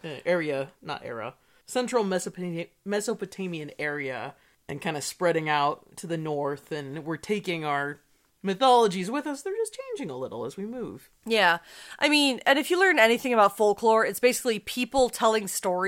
uh, area, not era, central Mesopotamian area, and kind of spreading out to the north, and we're taking our mythologies with us. They're just changing a little as we move. Yeah. I mean, and if you learn anything about folklore, it's basically people telling stories,